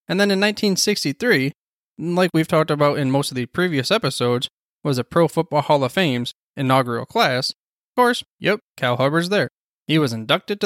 And then in 1963, like we've talked about in most of the previous episodes, was the Pro Football Hall of Fame's inaugural class. Of course, yep, Cal Hubbard's there. He was inducted to